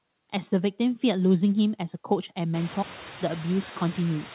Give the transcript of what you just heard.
as the victim feared losing him as a coach and mentor the abuse continued